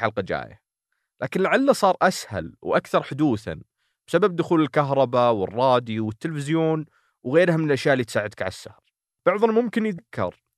حلقة جاية لكن لعله صار اسهل واكثر حدوثا بسبب دخول الكهرباء والراديو والتلفزيون وغيرها من الاشياء اللي تساعدك على السهر بعضنا ممكن يتذكر